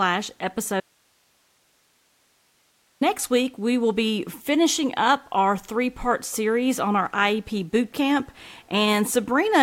episode Next week, we will be finishing up our three part series on our IEP boot camp, and Sabrina